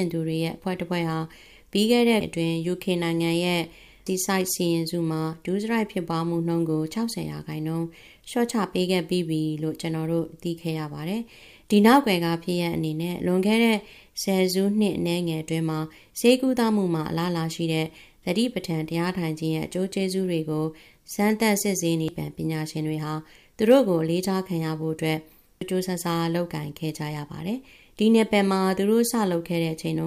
င့်သူတွေရဲ့အဖွဲ့တစ်ဖွဲ့ဟာပြီးခဲ့တဲ့်အတွင်း UK နိုင်ငံရဲ့ Merseyside စီရင်စုမှာဒူးစရိုက်ဖြစ်ပွားမှုနှုန်းကို60ရာခိုင်နှုန်းလျှော့ချပေးခဲ့ပြီးပြီလို့ကျွန်တော်တို့သိခဲ့ရပါတယ်။ဒီနောက်ွယ်ကဖြစ်ရအနေနဲ့လွန်ခဲ့တဲ့ဆယ်စုနှစ်အနည်းငယ်အတွင်းမှာဈေးကူးသားမှုမှာအလားအလာရှိတဲ့သတိပဋ္ဌာန်တရားထိုင်ခြင်းရဲ့အကျိုးကျေးဇူးတွေကိုစမ်းသပ်စစ်ဆေးနေပ္ပံပညာရှင်တွေဟာသူတို့ကိုလေးချခံရဖို့အတွက်ုးကြိုးဆဆလောက်ကင်ခဲ့ကြရပါတယ်။ဒီနယ်ပယ်မှာသူတို့ဆလုပ်ခဲ့တဲ့အချိန်တုန